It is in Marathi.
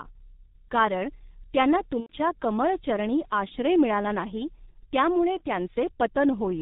कारण त्यांना तुमच्या कमळ चरणी आश्रय मिळाला नाही त्यामुळे त्यांचे पतन होईल.